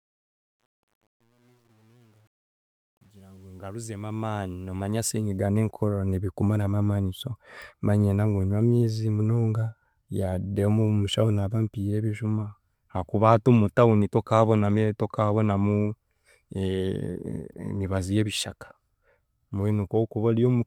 ninkira kwenda kunywa amiizi munonga kugira ngu ngaruzemu amaani, noomanya senyiga n'enkorora nibikumaramu amaani so nimba niinyenda ngu nywe amiizi munonga yade omu- omushaho naaba ampire ebijuma ahaakuba hati omu town, tukaaboname tokaabonamu emibazi y'ebishaka mbwenu kookuba oryemu